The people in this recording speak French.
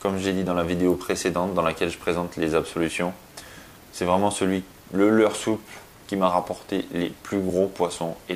comme j'ai dit dans la vidéo précédente dans laquelle je présente les absolutions. C'est vraiment celui, le leur soupe qui m'a rapporté les plus gros poissons et